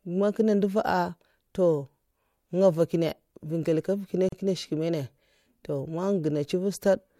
man nvdèva toh nkè nvagkinnè nvangèl nv nkènna nkè na shèk mana toh man nginnè ncivèd stad